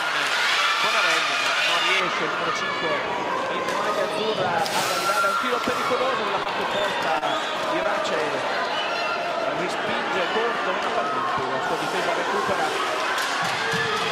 Bonarelli ma non riesce il numero 5 in maglia azzurra ad arrivare a un tiro pericoloso nella parte opposta di Race rispinge corto una pallonta la sua difesa recupera